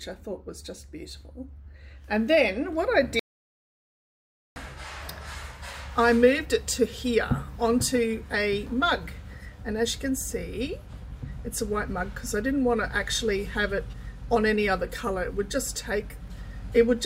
I thought was just beautiful. And then what I did I moved it to here onto a mug. And as you can see, it's a white mug because I didn't want to actually have it on any other color. It would just take, it would